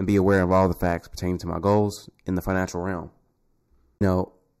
and be aware of all the facts pertaining to my goals in the financial realm. You know,